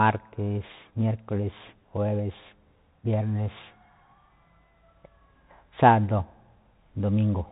márte̱s, miéku̱le̱s, juébe̱s, biérne̱s, tsáa̱do̱, domíngo̱.